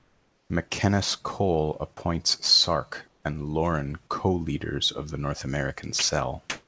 McKenas Cole appoints Sark and Lauren co-leaders of the North American cell.